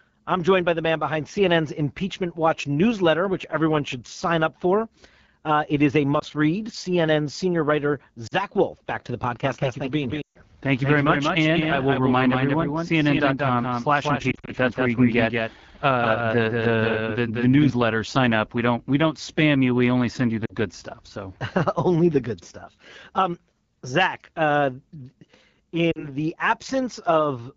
I'm joined by the man behind CNN's Impeachment Watch newsletter, which everyone should sign up for. Uh, it is a must read. CNN senior writer Zach Wolf, back to the podcast. Thank you for being here. Thank you very much. And I will remind everyone, cnn.com slash impeachment. That's where you can get uh, the, the, the, the, newsletter. Sign up. We don't, we don't spam you. We only send you the good stuff. So Only the good stuff. Um, Zach, uh, in the absence of